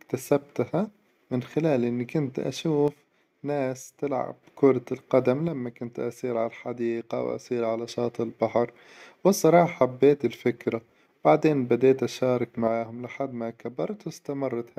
اكتسبتها من خلال إني كنت أشوف ناس تلعب كرة القدم لما كنت أسير على الحديقة وأسير على شاطئ البحر، والصراحة حبيت الفكرة بعدين بدأت أشارك معاهم لحد ما كبرت واستمرت